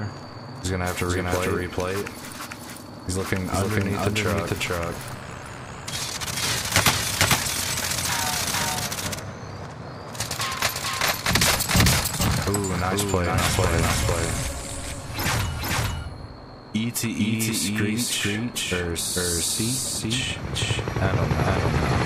He's gonna have to replate. He's looking underneath the truck. Ooh, nice play, nice play. Ete Screech or Siege? I don't